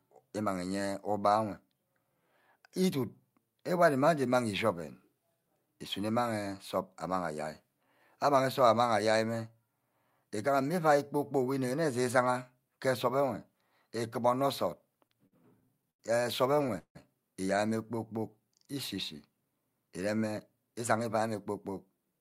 ke ugba ewe. ídud ígwarumaje imang ishi oven. isuno imang sup amang ayai. amang sup amang agai mme egaha mme ívaí mme kpor kpork j́egaha nne isai mme ke nsup enwe. íkuba onor nsort nsup ewe íyai mme kpor-kpork íshi-shi íreme ushigha ífai beh kpor-kpork